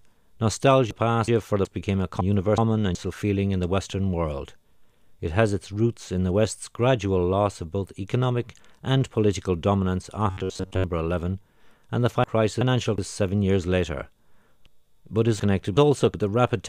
nostalgia for the past became a common and universal feeling in the Western world. It has its roots in the West's gradual loss of both economic and political dominance after September 11 and the financial crisis seven years later, but is also connected with the rapid